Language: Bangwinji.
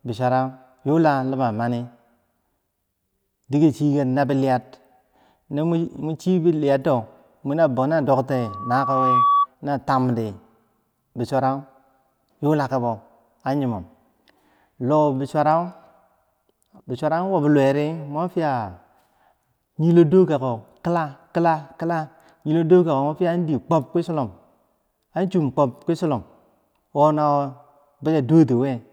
bisura yula nima mani diker chikar nabi liyad no mun chi biliyaddo muki bona dok ti nako wiri, na tam di bisura yulakabo an yimom loh bisura bisura an wob luwe ri mwan fiya nur dokako kila kila kila nur dokako mwa fiya an dim kwab ki silom an sum kwab ki silom wo na bosa dotiwiye.